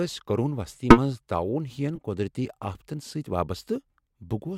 ٲسۍ قرون وسطی منز طاعون ہوین قدرتی آفتن سۭتۍ وابستہٕ، بہٕ گوس